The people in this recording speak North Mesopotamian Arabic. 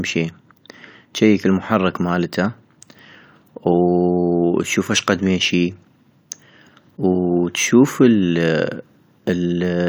شي ، جيك المحرك مالتا ، وهو شوف اشقد ميشي ، و تشوف ال